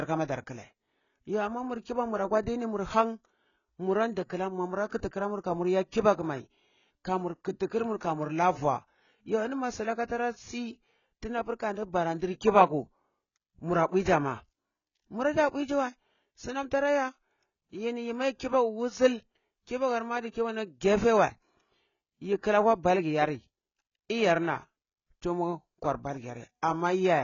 ma dar klai yoh amma mut kibaku mura kwa dini mur han murandi mumura kiti kiramur kamur ya kiɓaku mai kamur kiti kir mur ka mur la vuə, yoh ini ma silaka tara si, tina pur kandi bara ndir kibaku mura bai jamaa. Mura da buiji wəi sunam tara ya yini ma yi kibaku wuzul kibakarma adi kibaka na gefe wəi yi kil la kwa balgi ya ri iyarna chumu kwar balgiyar amma yah